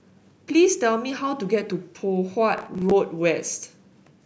please tell me how to get to Poh Huat Road West